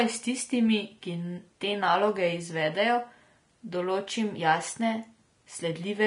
s tistimi, ki te naloge izvedejo, določim jasne, sledljive